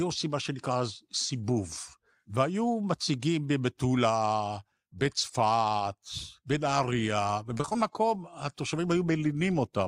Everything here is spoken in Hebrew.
עושים מה שנקרא אז סיבוב, והיו מציגים במטולה, בצפת, בנהריה, ובכל מקום התושבים היו מלינים אותם,